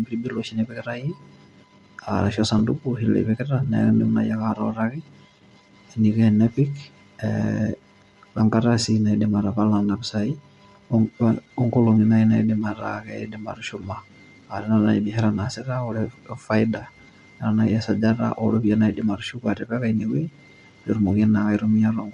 empirbil oshi nipikita iyie arashu osaduku oshi lipikita iidim naaji aake atuutaki eniko tenepik, wenkata sii naidim atapala nena pisai onkolong'i naai naidim atushuma. aah ore naaji biashara naasita ore faida enaa naaaji esajata oropiyiani naidim atushuku atipika ine wueji peyie etumoki naa aitumia too